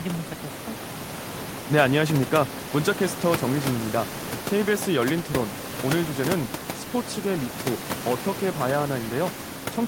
문자캐스터. 네, 안녕하십니까. 문자캐스터 정희진입니다. KBS 열린 토론. 오늘 주제는 스포츠계 미투, 어떻게 봐야 하나인데요. 청취자